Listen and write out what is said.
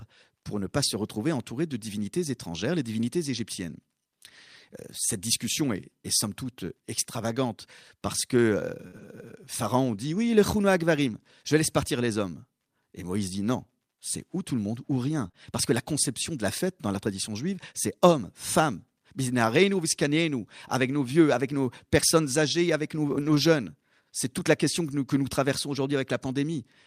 pour ne pas se retrouver entouré de divinités étrangères, les divinités égyptiennes. Euh, cette discussion est, est somme toute extravagante parce que euh, Pharaon dit Oui, le je laisse partir les hommes. Et Moïse dit Non, c'est ou tout le monde ou rien. Parce que la conception de la fête dans la tradition juive, c'est homme, femme, avec nos vieux, avec nos personnes âgées, avec nos jeunes. C'est toute la question que nous, que nous traversons aujourd'hui avec la pandémie.